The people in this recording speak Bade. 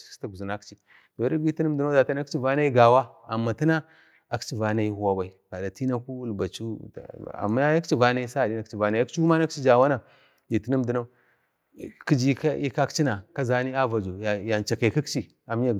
tagzinaksi jirik ditidau datiyan akchi vanayi gawa kwachi takatinakchi amma tina akchi vanayi huwa bai amma yaye sagada akchi vanayi achiya akchi da kiji ikwakchina kazani vavadu yancha ke kakachi amyak